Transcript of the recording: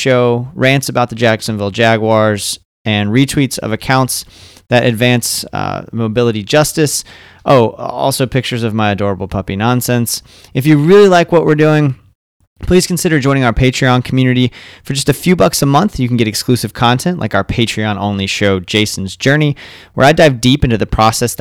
show, rants about the Jacksonville Jaguars, and retweets of accounts that advance uh, mobility justice. Oh, also pictures of my adorable puppy nonsense. If you really like what we're doing, Please consider joining our Patreon community. For just a few bucks a month, you can get exclusive content like our Patreon only show, Jason's Journey, where I dive deep into the process